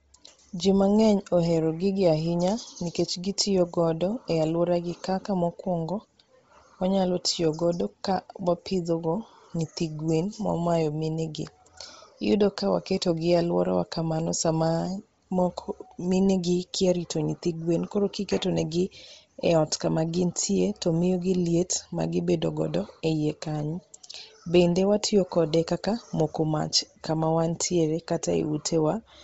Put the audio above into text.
joma ng'eny ohero gigi ahinya nikech gitiyo godo e aluora gi kaka mokuongo onyalo tiyo godo ka opidho gi nyithi gwen mwamayo mine gi iyudo kawa keto gie aluorawa kamano sama moko mine gi kia rito nyithi gwen koro kiketo negi e ot kama gintie to miyo gi liet magi bedo godo e iye kanyo ,bende watiyo kode kaka moko mach kama wantiere kata e utewa